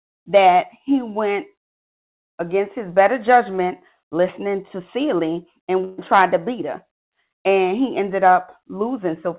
that he went against his better judgment, listening to Celie, and went and tried to beat her. And he ended up losing